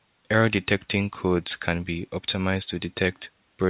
Error detecting codes can be optimised to detect